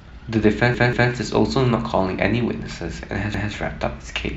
the defence is also not calling any witnesses and has wrapped up its case